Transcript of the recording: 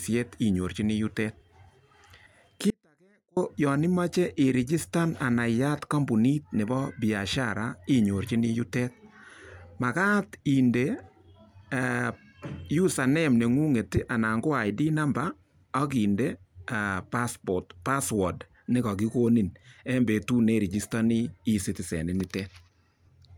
inyorchini yutet. Kit ko yon imache iregistan anan iyat kampunit nebo biashara inyorchini yutet. Makat inde user name neng'unget anan ko id number ak inde pass word nekakikonin eng petut ne registani Ecitizen.